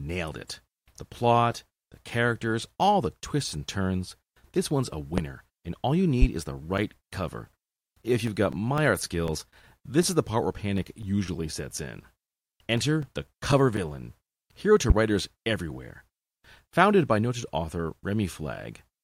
nailed it. The plot, the characters, all the twists and turns. This one's a winner, and all you need is the right cover. If you've got my art skills, this is the part where panic usually sets in. Enter the cover villain, hero to writers everywhere. Founded by noted author Remy Flagg,